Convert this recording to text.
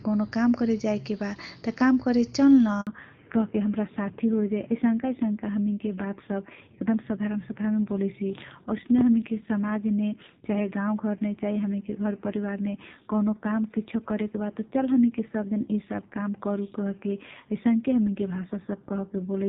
कौनु काम गरे जाइकेबा त काम गरे चल्न क के हमरा साथी हो जाई ऐसनका हमिन के बात सब एक साधारण बोलैसी औसन के हामी के गाउँ समाज चाहे घर परिवारमे चाहे हामी के पाउनु कुच्छो करेकेबा चल हमिङके सब काम करे क के असंख्य हमिङके कहेके